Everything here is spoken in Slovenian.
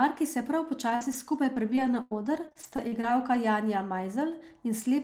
Par, ki se prav počasi skupaj prebija na oder, sta igralka Janja Majzelj in slepa